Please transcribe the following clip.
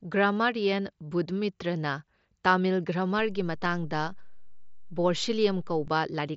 grammarian ꯕꯨꯙꯃꯤꯇ꯭ꯔꯅ ꯇꯥꯃꯤꯜ ꯒ꯭ꯔꯥꯃꯥꯔꯒꯤ ꯃꯇꯥꯡꯗ ꯚꯣꯔꯁꯤꯂꯤꯌꯝ ꯀꯧꯕ ꯂꯥꯢꯔꯤꯛ